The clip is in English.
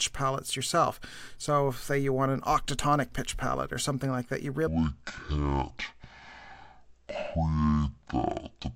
palettes yourself. So, say you want an octatonic pitch palette or something like that, you really can't create that. The